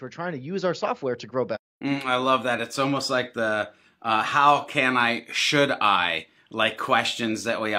who are trying to use our software to grow better. Mm, I love that. It's almost like the uh, how can I, should I? like questions that we